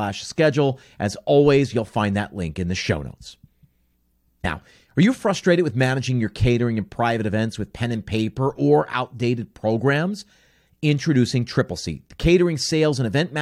slash schedule. As always, you'll find that link in the show notes. Now, are you frustrated with managing your catering and private events with pen and paper or outdated programs? Introducing Tripleseat, the catering sales and event